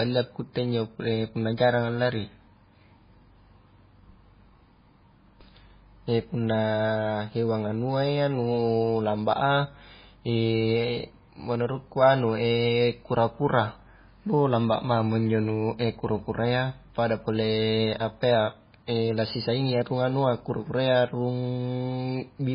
kalia kuitte injo punna jaranga lari, punna hewang anua iya nu lamba a menurutku anu kura-kura bou lambat mamo nu injo kura-kura iya pada pole apayya la sisaingi ruang anua kura-kuraia rung i